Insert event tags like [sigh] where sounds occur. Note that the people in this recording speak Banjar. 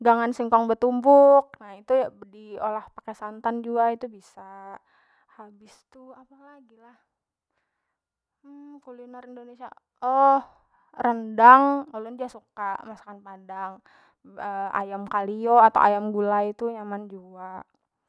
gangan singkong betumbuk na itu diolah pakai santan jua itu bisa habis tu apalagi lah [hesitation] kuliner indonesia oh rendang ulun jua suka masakan padang [hesitation] ayam kalio atau ayam gulai tu nyaman jua